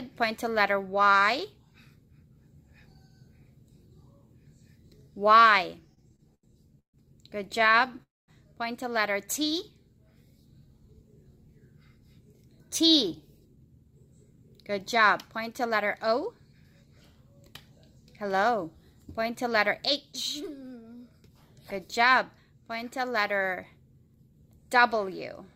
Point to letter Y. Y. Good job. Point to letter T. T. Good job. Point to letter O. Hello. Point to letter H. Good job. Point to letter W.